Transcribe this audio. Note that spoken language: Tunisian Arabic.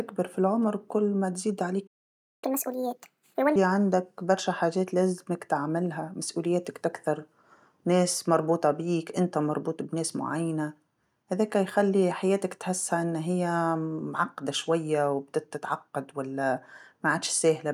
تكبر في العمر كل ما تزيد عليك المسؤوليات، ويولي عندك برشا حاجات لازملك تعملها، مسؤولياتك تكثر، ناس مربوطه بيك، أنت مبروط بناس معينه، هذاكا يخلي حياتك تحسها أنها هي معقده شويه وت- تتعقد ولا ماعادش ساهله